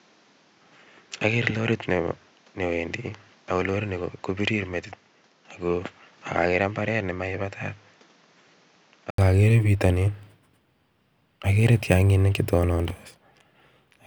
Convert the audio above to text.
Okere lorit ne newendi ogo lorini kobirir metit, ak okere mbaret nemi batai, ok okere pitonin, okere tionginik chetonondos,